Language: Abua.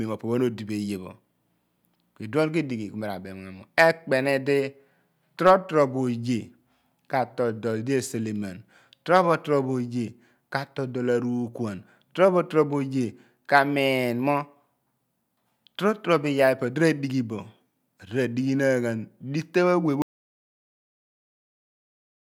mem opo na od. bo eye pho oh ukon ku idigh ku nu la bem ghem no ekpem di totrobo one ka tol dol di eselemen totobo torobo oye ka tol owl aruukuan totobo torobo oye ka maa mo totobo iyaar pho epe odi tauighi bo odi redighinaen dita awe pho